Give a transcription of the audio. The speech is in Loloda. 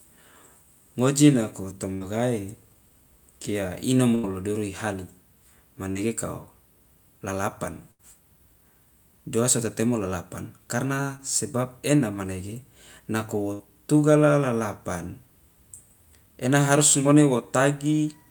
Ngoji nako tomagae kia inomo lo duru ihali manege kao lalapan dioa so totemo lalapan karna sebab ena manege nako wo tugala lalapan ena harus ngone wo tagi